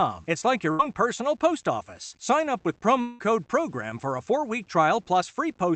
It's like your own personal post office. Sign up with promo code PROGRAM for a four week trial plus free